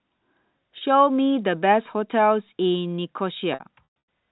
Show Me The Best hotels in Nicosia